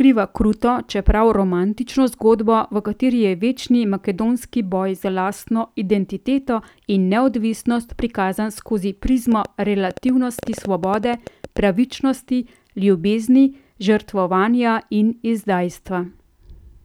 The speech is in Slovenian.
razkriva kruto, čeprav romantično zgodbo, v kateri je večni makedonski boj za lastno identiteto in neodvisnost prikazan skozi prizmo relativnosti svobode, pravičnosti, ljubezni, žrtvovanja in izdajstva.